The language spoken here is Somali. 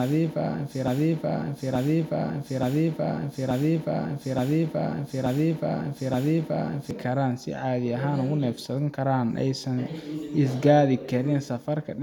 nadiif ah firaaqo karaan si caadi ah ugu neefsan karaan oo aysan isgaadhi karin safarka